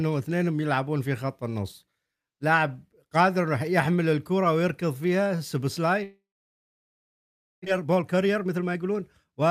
انه اثنينهم يلعبون في خط النص لاعب قادر يحمل الكره ويركض فيها سبسلاي كارير بول كارير مثل ما يقولون